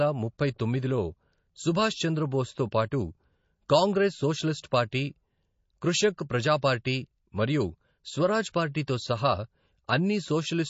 ముప్పై తొమ్మిదిలో సుభాష్ చంద్రబోస్తో పాటు Congress socialist party, Krishak Praja party మరియు స్వరాజ్ పార్టీతో సహా అన్ని సోషలిస్టు